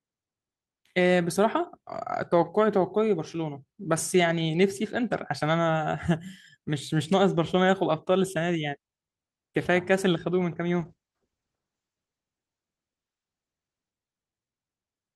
آه بصراحه آه، توقعي توقعي برشلونه بس يعني نفسي في انتر عشان انا مش مش ناقص برشلونه ياخد ابطال السنه دي يعني كفايه الكاس اللي خدوه من كام يوم